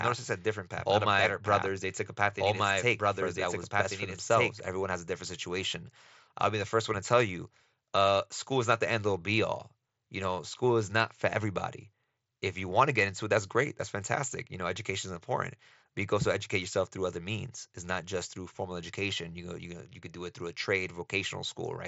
Notice I said different path, not a better path. All my brothers, they took a path they needed to take for that was best for themselves. Everyone has a different situation. I'll be the first one to tell you, uh, school is not the end all be all. You know, school is not for everybody. If you want to get into it, that's great. That's fantastic. You know, education is important but you can also educate yourself through other means. It's not just through formal education. You know, you you could do it through a trade, vocational school, right?